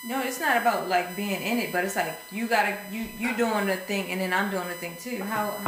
No, it's not about like being in it, but it's like you gotta you you doing the thing and then I'm doing the thing too. How